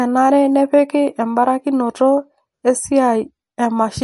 enare nepiki embarakinoto esiai emashishi